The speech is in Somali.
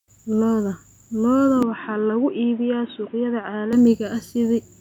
Lo'da lo'da waxaa lagu iibiyaa suuqyada caalamiga ah sidii